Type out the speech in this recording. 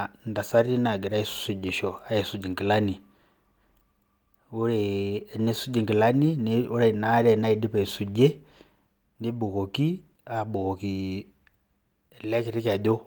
ntasati nagira aisujisho asuj nkilani. Ore enisuj nkilani, ore ina aare naidip aisuje nebukoki ele kiti keju